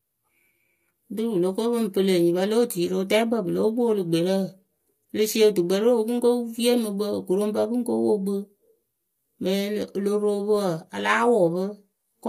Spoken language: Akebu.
otupɨ lóo ko pɨŋ pɨlǝ enyipǝ lo otui rɨ wɨtɛɛkpǝ pɨ lóo polu gbeɖǝ e le sie wɨtukpǝ rɨ o pɨ ŋ ke yeemɨ kpǝ okuroŋpǝ pɨŋ ko wo kpɨ. Mɨŋ o lo ro pɨ wǝǝ a la wʊʊ pɨ kɔŋ